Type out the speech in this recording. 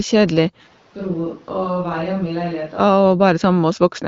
kjedelig for ho å være hjemme i leiligheta å bare sammen med oss voksne